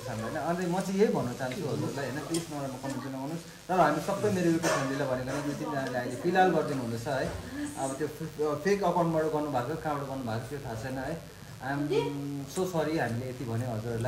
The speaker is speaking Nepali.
हाम्रो होइन अन्त म चाहिँ यही भन्न चाहन्छु हजुरलाई होइन प्लिज नराम्रो कमेन्ट नगर्नुहोस् तर हामी सबै मेरो युट्युब फ्यामिलीलाई भनेको दुई तिनजनाले अहिले फिलहाल गरिदिनु हुँदैछ है अब त्यो फेक अकाउन्टबाट गर्नुभएको कहाँबाट गर्नुभएको त्यो थाहा छैन है आइएम सो सरी हामीले यति भन्यो हजुरहरूलाई